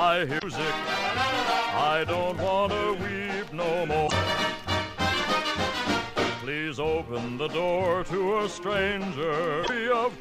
I hear music. I don't want to weep no more. open the door to a stranger weary of